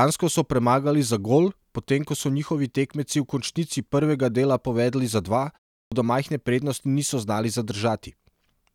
Dansko so premagali za gol, potem ko so njihovi tekmeci v končnici prvega dela povedli za dva, toda majhne prednosti niso znali zadržati.